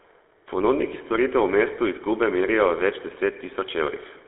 Ponudniki storitev v mestu izgube merijo v več deset tisoč evrih.